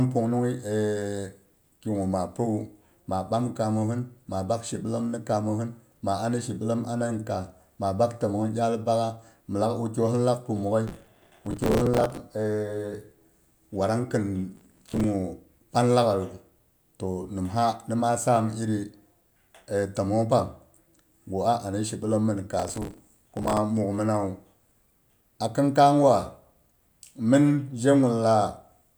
pung nung kigu ma piwu ma ɓan kammohin, ma bak shi ɓellom ni ɓam shi ɓellom ni kamosin ma ani shi ɓellom ana ki kaas ma bak tommong iyal bakha mi lak wukyai yosin lak pi mwohai, wuky aiyosin lak warang khin ki gu pan laaghaiyu. To nimha ni ma sam iri tammong pang gu a ami shi ɓellom minu kaassi. Kuma mughminawu. khin kai gwa min je gunlah